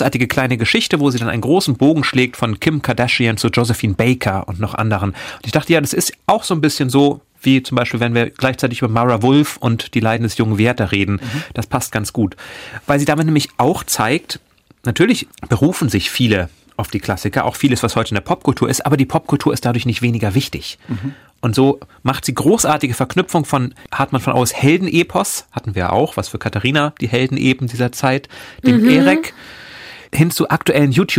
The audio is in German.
großartige kleine Geschichte, wo sie dann einen großen Bogen schlägt von Kim Kardashian zu Josephine Baker und noch anderen. Und ich dachte, ja, das ist auch so ein bisschen so, wie zum Beispiel, wenn wir gleichzeitig über Mara Wolf und die Leiden des jungen Werther reden. Mhm. Das passt ganz gut. Weil sie damit nämlich auch zeigt, natürlich berufen sich viele auf die Klassiker, auch vieles, was heute in der Popkultur ist, aber die Popkultur ist dadurch nicht weniger wichtig. Mhm. Und so macht sie großartige Verknüpfung von Hartmann von Aus Heldenepos, hatten wir auch, was für Katharina, die Helden eben dieser Zeit, dem mhm. Erek hin zu aktuellen